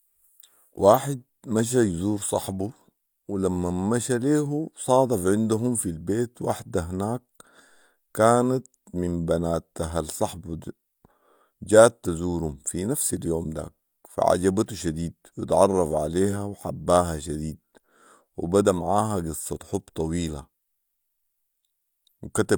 واحد مشي يزور صحبه ولما مشي ليه صادف عندهم في البيت واحده هناك كانت من بنات اهل صحبه جات تزورهم في نفس اليوم داك فعجبته شديد واتعرف عليها وحباها شديد وبدا معاها قصه حب طويله وكتب